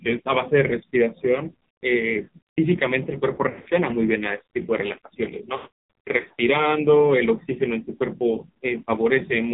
que es a base de respiración, eh, físicamente el cuerpo reacciona muy bien a ese tipo de relajaciones, ¿no? Respirando, el oxígeno en tu cuerpo eh, favorece